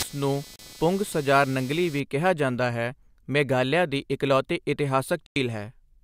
ਨੂੰ ਪੁੰਗ ਸਜਾਰ ਨੰਗਲੀ ਵੀ ਕਿਹਾ ਜਾਂਦਾ ਹੈ, ਮੇਘਾਲਿਆ ਦੀ ਇਕਲੌਤੀ ਇਤਿਹਾਸਕ ਝੀਲ ਹੈ।